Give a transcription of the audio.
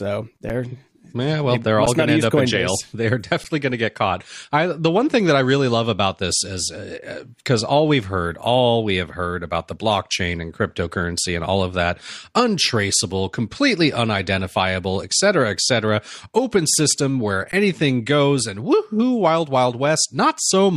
so they're yeah, well, they're all going to end up Coinbase. in jail. They're definitely going to get caught. I, the one thing that I really love about this is because uh, uh all we've heard, all we have heard about the blockchain and cryptocurrency and all of that, untraceable, completely unidentifiable, et cetera, et cetera, open system where anything goes and woohoo, wild, wild west, not so